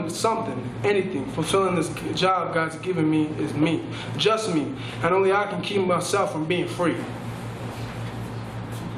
something, anything, fulfilling this job God's given me is me. Just me. And only I can keep myself from being free.